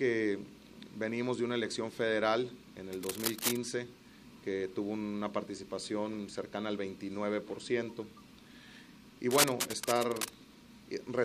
que venimos de una elección federal en el 2015 que tuvo una participación cercana al 29%. Y bueno, estar, eh,